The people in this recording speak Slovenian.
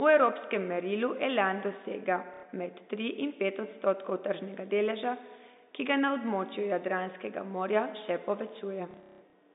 V evropskem merilu Elan dosega med tri in pet odstotkov tržnega deleža, ki ga na območju Jadranskega morja še povečuje.